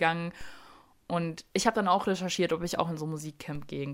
gegangen. Und ich habe dann auch recherchiert, ob ich auch in so ein Musikcamp gehen